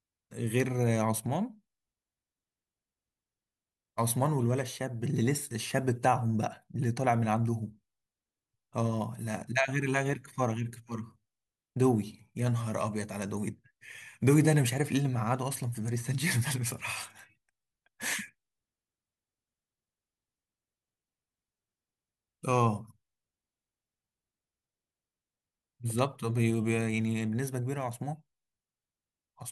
غير عثمان عثمان والولا الشاب اللي لسه الشاب بتاعهم بقى اللي طالع من عندهم اه لا لا غير لا غير كفاره غير كفاره دوي يا نهار ابيض على دوي ده دوي ده انا مش عارف ايه اللي مقعده اصلا في باريس سان جيرمان بصراحه اه بالظبط بي- بي- يعني بنسبه كبيره عثمان